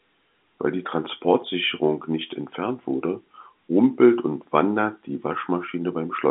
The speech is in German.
Weil die Transportsicherung nicht entfernt wurde, rumpelt und wandert die Waschmaschine beim